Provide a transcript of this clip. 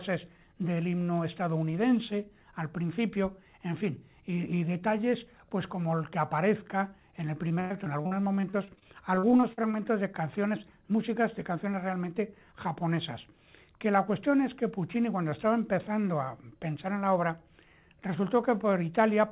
del himno estadounidense al principio, en fin, y, detalles, pues como el que aparezca en el primer acto, en algunos momentos, algunos fragmentos de canciones, músicas de canciones realmente japonesas. Que la cuestión es que Puccini, cuando estaba empezando a pensar en la obra, resultó que por Italia